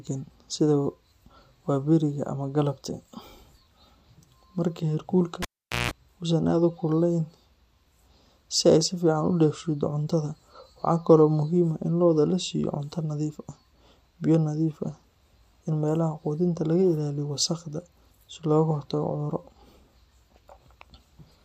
degan sida waaberiga ama galabtii, marka heerkulka uusan aad u kululayn, si ay si fiican u dheefshiiddo cuntada. Waxaa kale oo muhiim ah in lo’da la siiyo cunto nadiif ah, biyo nadiif ah, iyo in meelaha quudinta laga ilaaliyo wasakhda si looga hortago cudurro.